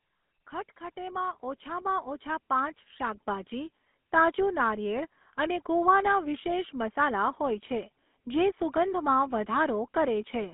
ખટખટેમાં ઓછામાં ઓછા પાંચ શાકભાજી, તાજું નારિયેળ અને ગોવાના વિશેષ મસાલા હોય છે, જે સુગંધમાં વધારો કરે છે.